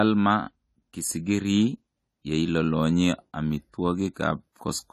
maa kisikirii yeilolonyi omituokik Kap